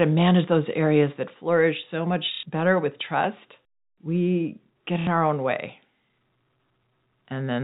to manage those areas that flourish so much better with trust, we get our own way. And then